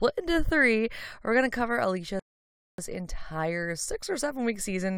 into three. We're going to cover Alicia's entire six or seven week season